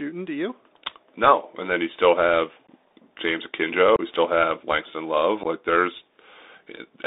shooting. Do you? No. And then you still have James Akinjo. You still have Langston Love. Like, there's